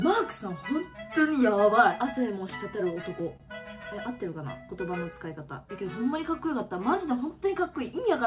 マークさん本当にやばい汗も滴る男え合ってるかな言葉の使い方えけどほんまにかっこよかったマジで本当にかっこいい意味わか